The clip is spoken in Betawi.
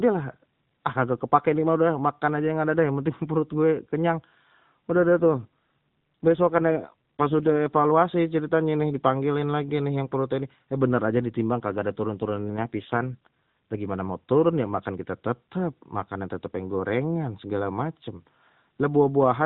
udeh lah ah kagak kepake ni mah udah makan aja yang ada deh yang penting perut gue kenyang, udah dah tu besokanne pas udeh evaluasi ceritanye ni dipanggilin lagi nih yang perutnye nih, eh bener aje ditimbang kagak ada turun-turunnya pisan, lha gimana mau turun ya makan kita tetap makanan tetap goreng gorengan segala macem, lha buah- buahan